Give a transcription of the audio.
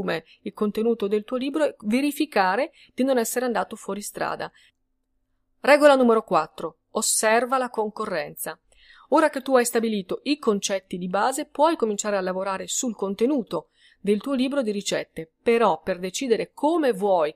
il contenuto del tuo libro e verificare di non essere andato fuori strada. Regola numero 4. Osserva la concorrenza. Ora che tu hai stabilito i concetti di base, puoi cominciare a lavorare sul contenuto del tuo libro di ricette, però per decidere come vuoi